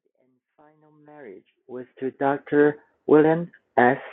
and final marriage was to Doctor William S.